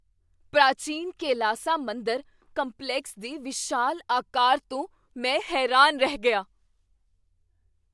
ਪ੍ਰਾਚੀਨ ਕੈਲਾਸਾ ਮੰਦਰ ਕੰਪਲੈਕਸ ਦੇ ਵਿਸ਼ਾਲ ਆਕਾਰ ਤੋਂ ਮੈਂ ਹੈਰਾਨ ਰਹਿ ਗਿਆ!